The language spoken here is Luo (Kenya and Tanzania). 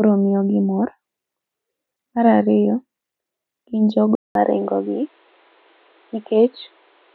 koro miyogi mor. Mar ariyo, gin jogo maringo gi, nikech